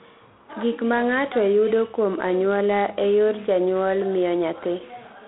gik ma ng�ato yudo kuom anyuola e yor janyuol miyo nyathi.